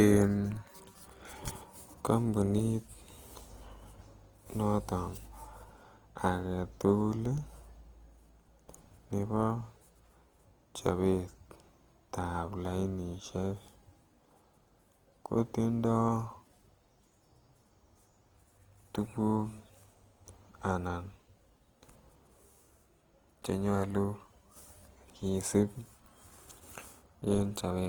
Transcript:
En kampunit noton age tugul nebo chobetab lainisiek ko tindoi tuguk anan Che nyolu en